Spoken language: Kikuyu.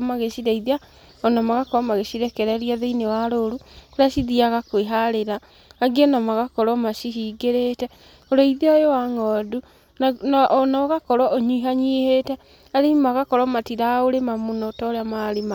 magĩcirĩithia o na magakorwo magĩcirekereria thĩiniĩ wa rũru kũrĩa cithiyaga kwĩharĩra, angĩ o na magakorwo macihingĩrĩte. Ũrĩithia ũyũ wa ng'ondu o na ũgakorwo ũnyihanyihĩte, arĩmi magakorwo matiraũrĩma mũno ta ũrĩa mararĩmaga